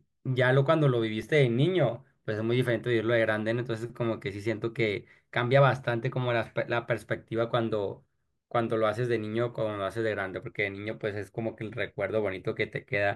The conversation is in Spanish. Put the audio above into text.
ya lo cuando lo viviste de niño, pues es muy diferente vivirlo de grande, ¿no? Entonces como que sí siento que cambia bastante como la, aspe- la perspectiva cuando, cuando lo haces de niño o cuando lo haces de grande, porque de niño pues es como que el recuerdo bonito que te queda